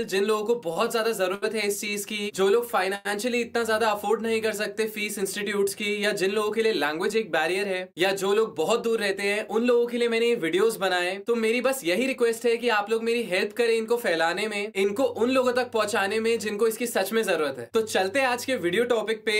जिन लोगों को बहुत ज्यादा जरूरत है इस चीज की जो लोग फाइनेंशियली इतना ज्यादा अफोर्ड नहीं कर सकते फीस इंस्टीट्यूट की या जिन लोगों के लिए लैंग्वेज एक बैरियर है या जो लोग बहुत दूर रहते हैं उन लोगों के लिए मैंने ये वीडियोस बनाए तो मेरी बस यही रिक्वेस्ट है कि आप लोग मेरी हेल्प करें इनको फैलाने में इनको उन लोगों तक पहुंचाने में जिनको इसकी सच में जरूरत है तो चलते आज के वीडियो टॉपिक पे